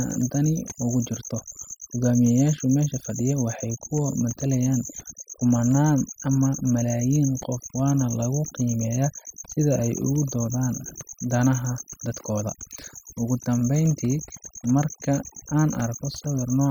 dani ugu jirto. Hoggaamiyeyaasha meesha fadhiyaba waa kuwo matalaya kumannaan ama malaayiin qof, waana lagu qiimeeyaa sida ay ugu doodaan danaha dadkooda. Ugu dambeyn, marka aan arko sawir